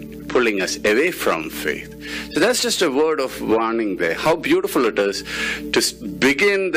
and pulling us away from faith so that's just a word of warning there how beautiful it is to begin